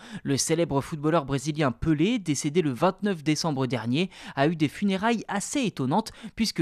Le célèbre footballeur brésilien Pelé, décédé le 29 décembre dernier, a eu des funérailles assez étonnantes puisque